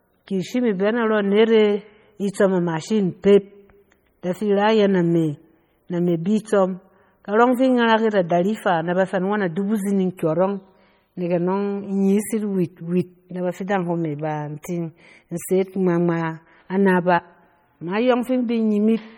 Ki i shim i bɛ narɔ anet e itsɔm amashing pet, da fi i ra ye name, name bi itsɔm. Karɔ fi in ngarak yit adari faa, na ba fɛ ni ngɔn adubu zining kyɔrɔng, nɛk anɔng, in nyis yit wet wet na bafidan hom e ba in tsin se yit ngma ngma ana bá. Ama yɔng fi in bi nyim yit,